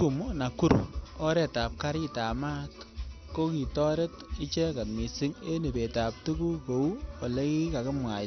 Kisumu -Nakuru oret ab karit ab maat kokitoret icheket missing eng ibet ab tukuk kou olekimwaita